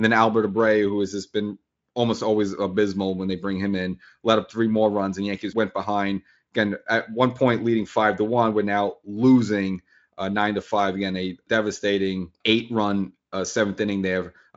then Albert Abreu, who has just been almost always abysmal when they bring him in, led up three more runs, and Yankees went behind again at one point leading five to one. We're now losing. Uh, nine to five again, a devastating eight-run uh, seventh inning they have